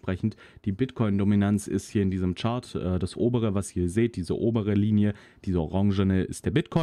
dementsprechend. Die Bitcoin-Dominanz ist hier in diesem Chart. Äh, das obere, was ihr seht, diese obere Linie, diese orangene ist der Bitcoin.